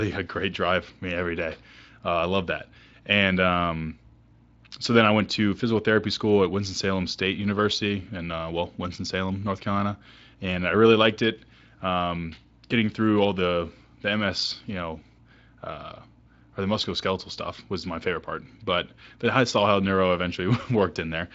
a great drive for me every day. Uh, I love that. And um, so then I went to physical therapy school at Winston Salem State University, and uh, well, Winston Salem, North Carolina, and I really liked it. Um, getting through all the the MS, you know, uh, or the musculoskeletal stuff was my favorite part. But the I saw how neuro eventually worked in there.